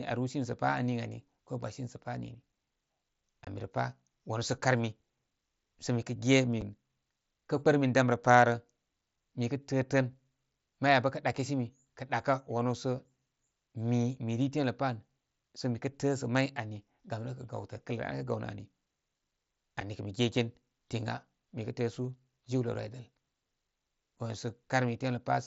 aa rūsimi sə pa on nin ani ko gbasini sə pāni. Ami rə pā wanu sə karmi. Sə mi kə' ge min kə' kpər min dam rə pa re mi kə tāā tən mayabə kə ɗakisimi, kə' ɗ akə wanusə mi mi ri temlə pa ān səmi kə' təəsə may ani. Gam nə' kə' gawtəl kələlə al kə' gawnə ani. Ami kə' mi gegən tɨna mi kə tə'ə' su jiwlə rwidəl. Wanso kar mi temlə pā